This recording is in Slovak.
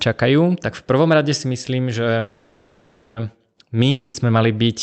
čakajú? Tak v prvom rade si myslím, že my sme mali byť